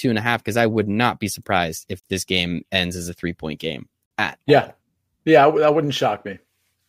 two and a half because I would not be surprised if this game ends as a three point game at yeah. All. Yeah, that wouldn't shock me.